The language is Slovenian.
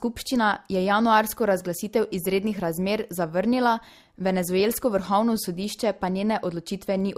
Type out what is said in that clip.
skupščina je januarsko razglasitev izrednih razmer zavrnila, venezuelsko vrhovno sodišče pa njene odločitve ni